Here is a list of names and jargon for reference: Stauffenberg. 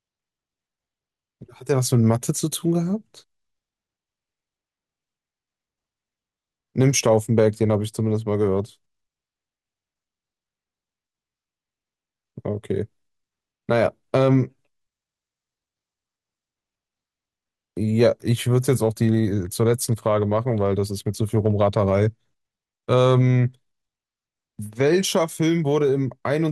Hat er was mit Mathe zu tun gehabt? Nimm Stauffenberg, den habe ich zumindest mal gehört. Okay. Naja, ähm, ja, ich würde jetzt auch die äh, zur letzten Frage machen, weil das ist mir zu viel Rumraterei. Ähm, Welcher Film wurde im